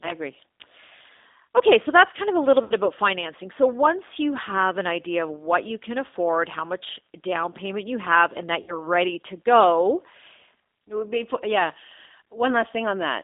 I agree. Okay, so that's kind of a little about financing. So once you have an idea of what you can afford, how much down payment you have, and that ready to go, it would be yeah. One last thing on that.